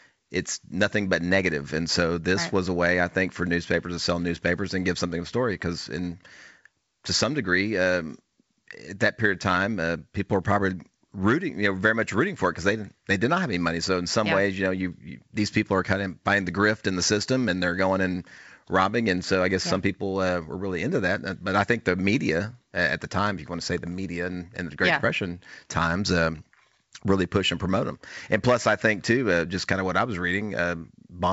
it's nothing but negative. And so this right. was a way, I think, for newspapers to sell newspapers and give something a story because, in to some degree, um, at that period of time, uh, people are probably rooting, you know, very much rooting for it because they they did not have any money. So in some yeah. ways, you know, you, you, these people are kind of buying the grift in the system, and they're going and robbing. And so I guess yeah. some people uh, were really into that. Uh, but I think the media uh, at the time, if you want to say the media and, the Great yeah. Depression times, um, really push and promote them. And plus, I think too, uh, just kind of what I was reading, um,